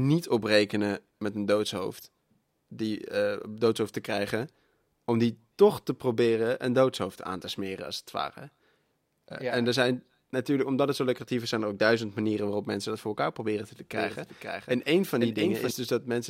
niet op rekenen met een doodshoofd, die uh, doodshoofd te krijgen, om die toch te proberen een doodshoofd aan te smeren, als het ware. Eh, en er zijn natuurlijk, omdat het zo lucratief is, zijn er ook duizend manieren waarop mensen dat voor elkaar proberen te krijgen. En een van die dingen is dus dat mensen